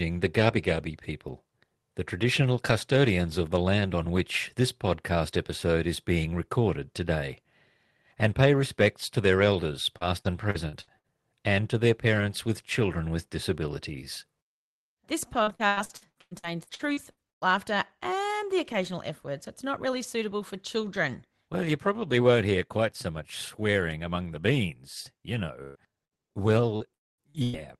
the Gabi Gabi people, the traditional custodians of the land on which this podcast episode is being recorded today, and pay respects to their elders, past and present, and to their parents with children with disabilities. This podcast contains truth, laughter, and the occasional F word, so it's not really suitable for children. Well, you probably won't hear quite so much swearing among the beans, you know. Well, yeah,